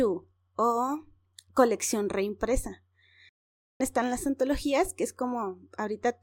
Chu o colección reimpresa. están las antologías, que es como ahorita